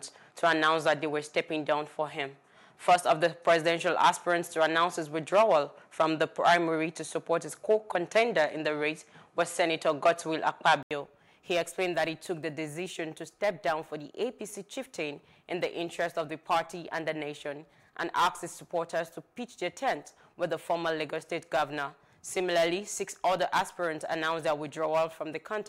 to announce that they were stepping down for him. First of the presidential aspirants to announce his withdrawal from the primary to support his co-contender in the race was Senator Godswill Akpabio. He explained that he took the decision to step down for the APC chieftain in the interest of the party and the nation and asked his supporters to pitch their tent with the former Lagos state governor. Similarly, six other aspirants announced their withdrawal from the contest